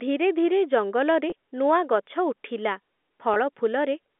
ଧୀରେ ଧୀରେ ଜଙ୍ଗଲରେ ନୂଆ ଗଛ ଉଠିଲା, ଫଳଫୁଲରେ